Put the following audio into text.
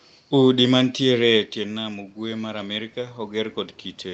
Udi mantiere e tie nam e ugwe mar Amerika oger kod kite.